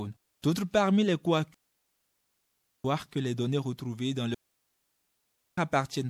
D'autres parmi les co-accusés savoir que les données retrouvées dans leur appartiennent